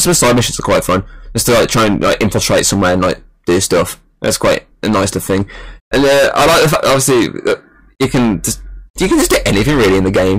some of the side missions are quite fun. Just to like try and like infiltrate somewhere and like do stuff. That's quite a nice little thing. And uh, I like the fact obviously you can just you can just do anything really in the game.